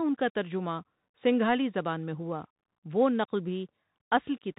ان کا ترجمہ سنگھالی زبان میں ہوا وہ نقل بھی اصل کی